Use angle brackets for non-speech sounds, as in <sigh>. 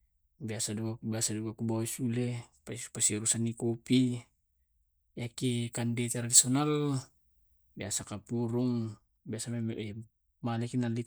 Biasa bi biasa <noise> biasa pesan kopi. Eki kande tradisional <hesitation> biasa kapurung, biasa bale mi na alli